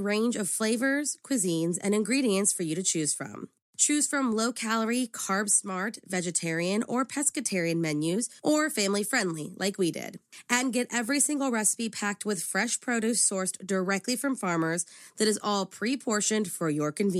range of flavors, cuisines, and ingredients for you to choose from. Choose from low calorie, carb smart, vegetarian, or pescatarian menus, or family friendly, like we did. And get every single recipe packed with fresh produce sourced directly from farmers that is all pre portioned for your